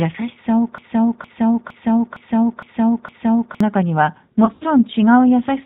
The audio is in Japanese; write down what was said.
優しさを感中にはもちろん違う優し